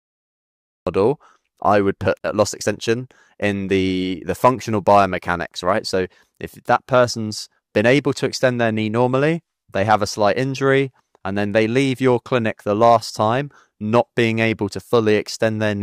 model, I would put loss extension in the the functional biomechanics, right? So if that person's been able to extend their knee normally, they have a slight injury, and then they leave your clinic the last time, not being able to fully extend their